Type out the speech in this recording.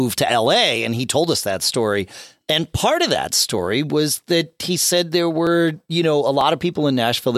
moved to L.A. And he told us that story. And part of that story was that he said there were, you know, a lot of people in Nashville